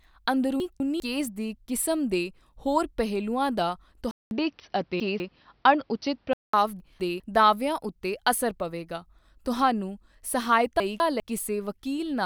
ਅੰਦਰੂਨੀ ਕੇਸ ਦੀ ਕਿਸਮ ਦੇ ਹੋਰ ਪਹਿਲੂਆਂ ਦਾ ਤੁਹਾਡੇ ਕੇਸ ਅਤੇ ਅਣਉਚਿਤ ਪ੍ਰਭਾਵ ਦੇ ਦਾਅਵਿਆਂ ਉੱਤੇ ਅਸਰ ਪਵੇਗਾ, ਤੁਹਾਨੂੰ ਸਹਾਇਤਾ ਲਈ ਕਿਸੇ ਵਕੀਲ